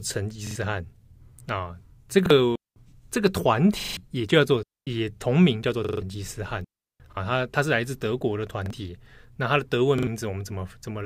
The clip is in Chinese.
《成吉思汗》啊。这个这个团体也叫做也同名叫做《成吉思汗啊，他他是来自德国的团体，那他的德文名字我们怎么怎么